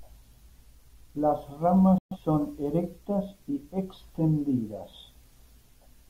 Las ramas son erectas y extendidas.